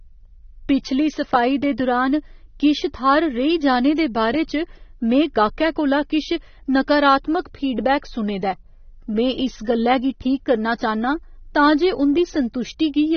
पिछली सफाई दे दुरान किश थाह्‌र रेही जाने दे बारे च में गाह्‌कै कोला किश नकारात्मक फीडबैक सुने दा ऐ। में इस गल्लै गी ठीक करना चाह्न्नां तां जे उं'दी संतुश्टी गी